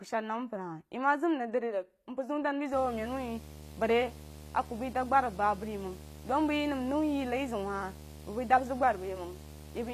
ku sehan nama mpər yeh ma zam nəng drí rig mpər zeun dan bəi zu abu nəng drí rig mpər zeun dan bəi zu abu med wuh mari a ku dam gbar məng avəri yeh məng bu yeh nəm nau yeh nai zeun hah bəng bai dab zəng gdri yeh bəng